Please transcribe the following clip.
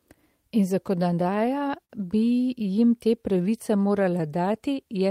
In zakonodaja bi jim te pravice morala dati, je